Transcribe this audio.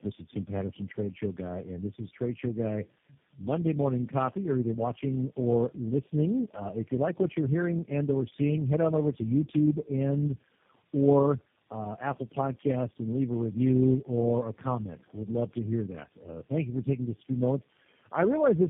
this is Tim Patterson, Trade Show Guy, and this is Trade Show Guy Monday Morning Coffee. You're either watching or listening. Uh, if you like what you're hearing and or seeing, head on over to YouTube and or uh, Apple Podcast and leave a review or a comment. Would love to hear that. Uh, thank you for taking just a few moments. I realize this